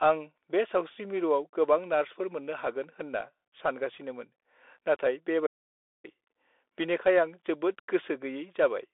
"आं बे सावस्रि मिरुआव गोबां नार्सफोर मोन्नो हागोन होन्ना सानगासिनोमोन, नाथाय बेबायदि बिनिखाय आं जोबोद गोसो गैयै जाबाय।"